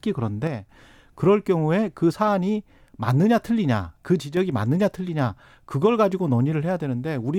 특히 그런데 그럴 경우에 그 사안이 맞느냐 틀리냐 그 지적이 맞느냐 틀리냐 그걸 가지고 논의를 해야 되는데